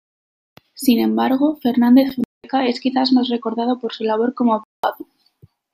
Sin embargo, Fernández-Fontecha es quizás más recordado por su labor como abogado.